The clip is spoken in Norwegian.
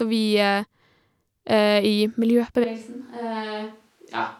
vi i miljøbevegelsen, ja,